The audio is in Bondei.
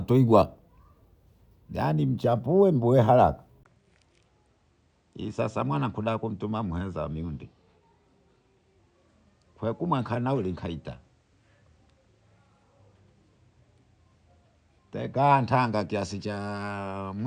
twigwa yaani mchapue mbuyeharaka isasamwanakudamtumemwenza mihundi kekuma kanaulikaita teka ntanga kiasi cha